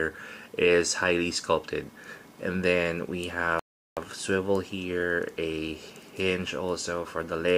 is highly sculpted and then we have swivel here a hinge also for the